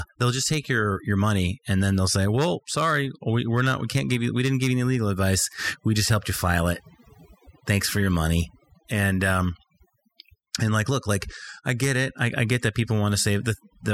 They'll just take your your money and then they'll say, "Well, sorry, we, we're not. We can't give you. We didn't give you any legal advice. We just helped you file it. Thanks for your money." And um, and like look like i get it i, I get that people want to save the, the